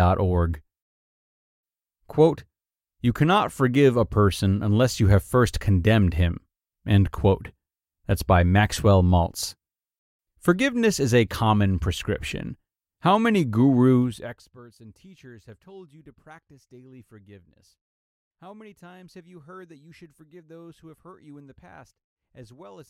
Quote, you cannot forgive a person unless you have first condemned him. That's by Maxwell Maltz. Forgiveness is a common prescription. How many gurus, experts, and teachers have told you to practice daily forgiveness? How many times have you heard that you should forgive those who have hurt you in the past, as well as